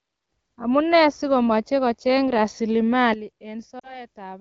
Amu nee si ko machei kocheng raslimali eng soetab